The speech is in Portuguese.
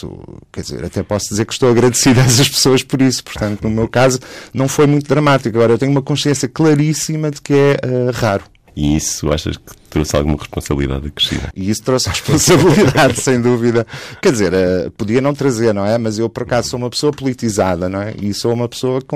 quer dizer, até posso dizer que estou agradecido a essas pessoas por isso, portanto, no meu caso não foi muito dramático, agora eu tenho uma consciência claríssima de que é uh, raro. E isso achas que trouxe alguma responsabilidade acrescida. E isso trouxe responsabilidade, sem dúvida. Quer dizer, eh, podia não trazer, não é? Mas eu, por acaso, sou uma pessoa politizada, não é? E sou uma pessoa